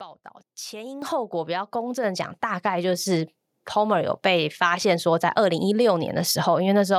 报道前因后果。比较公正讲，大概就是。Palmer 有被发现说，在二零一六年的时候，因为那时